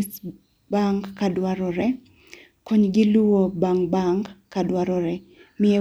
bank kadwaroree konygi luwo bang' bank kadwaroree, miye